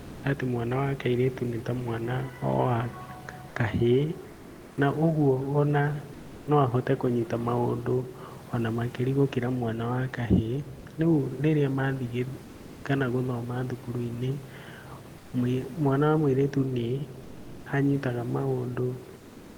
atĩ mwana wa kairĩtu nĩ ta mwana o wa kahĩĩ. Na ũguo ona no ahote kũnyta maũndũ on amakĩria gũkĩra mwana wa kahĩĩ. Rĩru rĩrĩa mathiĩ kana gũthoma thukuru-inĩ mwana wa kairĩtu nĩ anyitaga maũndũ